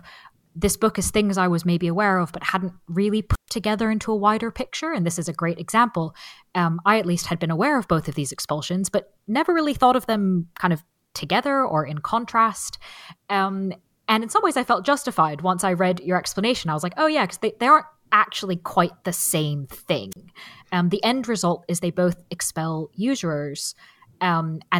this book is things I was maybe aware of, but hadn't really put together into a wider picture. And this is a great example. Um, I at least had been aware of both of these expulsions, but never really thought of them kind of together or in contrast. Um, and in some ways, I felt justified once I read your explanation. I was like, oh, yeah, because they, they aren't actually quite the same thing. Um, the end result is they both expel usurers, um, and